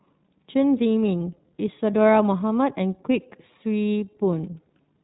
Chen Zhiming Isadhora Mohamed and Kuik Swee Boon